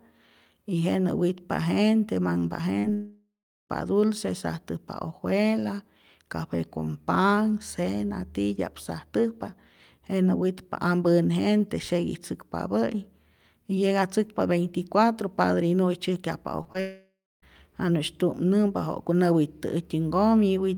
y jenä witpa gente, manhpa gente, dulce, sajtäjpa ojuela, cafe con panh, cena, titya'p sajtäjpa, jenä witpa ampänh gente syeguitzäkpapä'i, y yegatzäkpa veinti cuantro padrinu'i tzyäjkyajpa janu'sy tu'mnämpa ja'ku näwit'täju äjtyä nkomi,